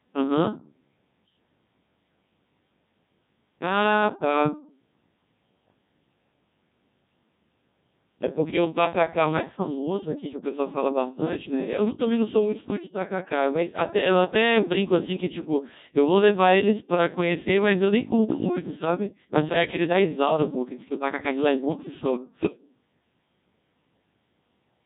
Aham. Ah, tá. É porque o tacacá mais famoso aqui que o pessoal fala bastante, né? Eu não- também não sou muito fã de tacacá, mas até eu até brinco assim que tipo, eu vou levar eles pra conhecer, mas eu nem curto muito, sabe? Mas é aquele da Isaura, pô, que diz que o tacacá de lá é bom que só.